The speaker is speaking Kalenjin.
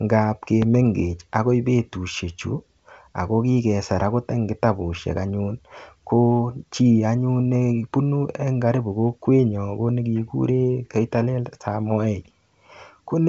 ngab ki mengech agoi betusiechu ago kikesir akot en kitabusiek anyun ko chi anyun nebunu en. Karibu kokwenyun ko nekikuren koitalel Arap samoei